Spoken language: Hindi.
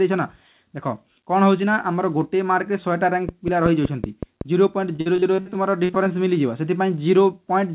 देना देख कौन होना आम गोटे मार्क शहेटा रैंक पिला रही जा जीरो पॉइंट जीरो जीरो तुम डिफरेन्स मिल जाए जीरो पॉइंट